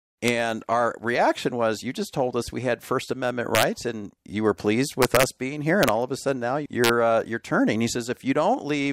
And our reaction was, you just told us we had First Amendment rights, and you were pleased with us being here, and all of a sudden now you're uh, you're turning. He says, if you don't leave